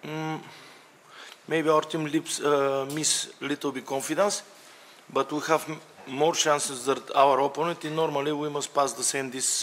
um, maybe our team lips, uh, miss little bit confidence, but we have more chances than our opponent, and normally we must pass the same this